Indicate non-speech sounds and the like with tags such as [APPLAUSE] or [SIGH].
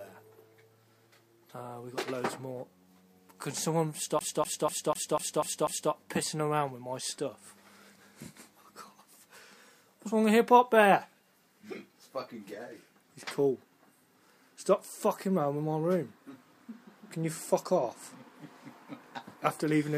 there. Uh, we've got loads more. Could someone stop pissing around with my stuff? [LAUGHS] What's wrong with Hip Hop Bear? It's fucking gay. He's cool. Stop fucking around with my room. Can you fuck off? After leaving a